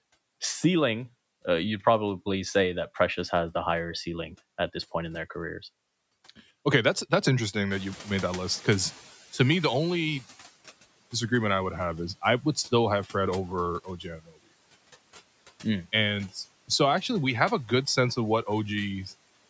ceiling, uh, you'd probably say that Precious has the higher ceiling at this point in their careers. Okay, that's that's interesting that you made that list because to me the only disagreement I would have is I would still have Fred over OG Anobi. Mm. And so actually we have a good sense of what OG's